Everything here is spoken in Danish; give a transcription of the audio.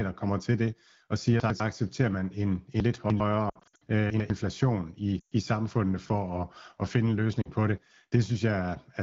kommer til det, og siger, at så accepterer man en, en lidt højere øh, inflation i, i samfundet for at, at finde en løsning på det. Det synes jeg er, er